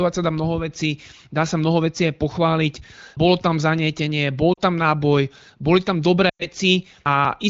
sa dá mnoho vecí, dá sa mnoho vecí aj pochváliť. Bolo tam zanietenie, bol tam náboj, boli tam dobré veci a